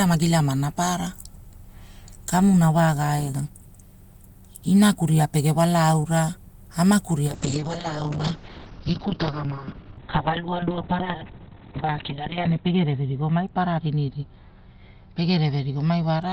gilamana para. Kamuna waga era. Inaku ria pege wala aura, amaku ria pege wala aura, geku tegama, kava lualua para, vaa kilama ne pegere verigama para riria. Pegene verigomai wara